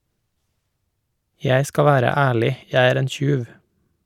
- Jeg skal være ærlig , jeg er en tjuv.